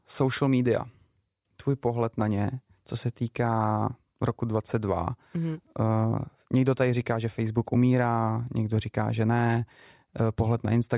social media. Tvůj pohled na ně, co se týká roku 22. Mm-hmm. Uh, někdo tady říká, že Facebook umírá, někdo říká, že ne. Uh, pohled na Instagram,